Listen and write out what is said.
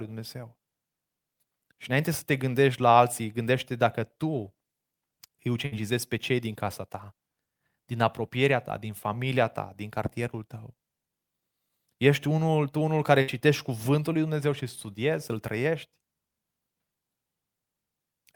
Dumnezeu. Și înainte să te gândești la alții, gândește dacă tu îi ucenicizezi pe cei din casa ta, din apropierea ta, din familia ta, din cartierul tău. Ești unul, tu unul care citești cuvântul lui Dumnezeu și studiezi, îl trăiești?